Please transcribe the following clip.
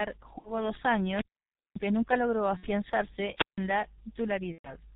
jugó dos años, aunque nunca logró afianzarse en la titularidad.